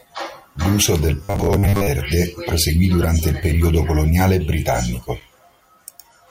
L'uso del pavone verde proseguì durante il periodo coloniale britannico.